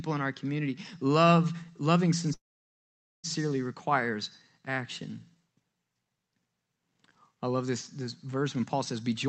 in our community. Love, loving sincerely requires action. I love this, this verse when Paul says, Be